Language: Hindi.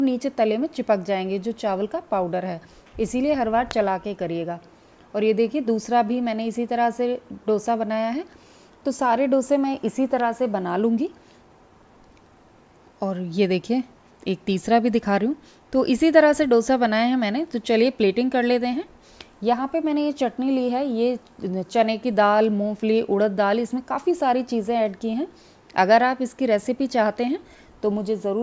नीचे तले में चिपक जाएंगे जो चावल का पाउडर है इसीलिए हर बार चला के करिएगा और ये देखिए दूसरा भी मैंने इसी तरह से डोसा बनाया है तो सारे डोसे मैं इसी तरह से बना लूँगी और ये देखिए एक तीसरा भी दिखा रही हूँ तो इसी तरह से डोसा बनाया है मैंने तो चलिए प्लेटिंग कर लेते हैं यहाँ पे मैंने ये चटनी ली है ये चने की दाल मूंगफली उड़द दाल इसमें काफ़ी सारी चीज़ें ऐड की हैं अगर आप इसकी रेसिपी चाहते हैं तो मुझे ज़रूर